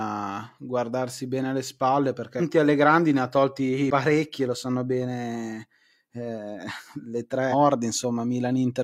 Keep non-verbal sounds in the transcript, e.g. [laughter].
bisogna guardarsi bene alle spalle perché punti alle grandi ne ha tolti parecchi e lo sanno bene eh, [laughs] le tre nord, insomma Milan, Inter